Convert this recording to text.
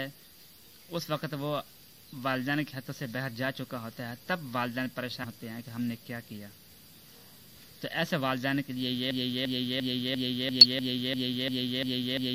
उस वक्त वो वालदान के हाथों से बाहर जा चुका होता है तब वालदान परेशान होते हैं कि हमने क्या किया तो ऐसे वालदान के लिए ये